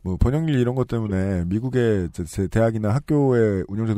뭐번영일 이런 것 때문에 미국의 제 대학이나 학교의 운영제도를